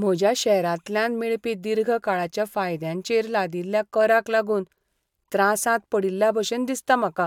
म्हज्या शॅरांतल्यान मेळपी दीर्घ काळाच्या फायद्यांचेर लादिल्ल्या कराक लागून त्रासांत पडिल्ल्याभशेन दिसता म्हाका.